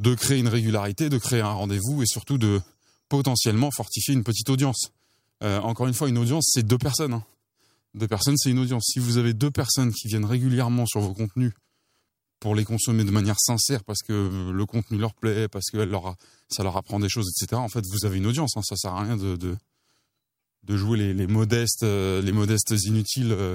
de créer une régularité, de créer un rendez-vous et surtout de potentiellement fortifier une petite audience. encore une fois, une audience, c'est deux personnes. Hein deux personnes, c'est une audience. Si vous avez deux personnes qui viennent régulièrement sur vos contenus pour les consommer de manière sincère, parce que le contenu leur plaît, parce que ça leur apprend des choses, etc., en fait, vous avez une audience. Hein. Ça sert à rien de, de, jouer les, modestes, euh, les modestes inutiles euh,